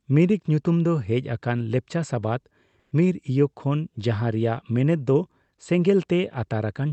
ᱢᱤᱨᱤᱠ ᱧᱩᱛᱩᱢ ᱫᱚ ᱦᱮᱡ ᱟᱠᱟᱱᱟ ᱞᱮᱯᱪᱟ ᱥᱟᱵᱟᱫ ᱢᱤᱨᱼᱤᱭᱚᱠ ᱠᱷᱚᱱ ᱡᱟᱦᱟᱸ ᱨᱮᱭᱟᱜ ᱢᱮᱮᱫ ᱫᱚ ᱥᱮᱸᱜᱮᱞ ᱛᱮ ᱟᱛᱟᱨ ᱟᱠᱟᱱ